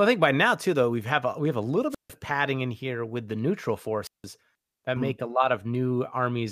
I think by now too, though we've have a, we have a little of padding in here with the neutral forces that hmm. make a lot of new armies